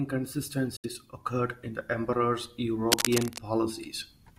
inconsistencies occurred in the emperor's European policies.